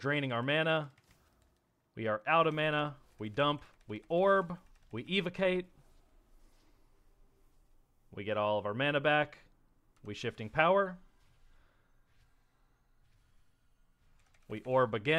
draining our mana. We are out of mana. We dump. We Orb. We Evocate. We get all of our mana back. We Shifting Power. We Orb